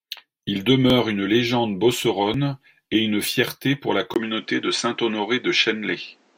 Il demeure une légende beauceronne et une fierté pour la communauté de Saint-Honoré-de-Shenley.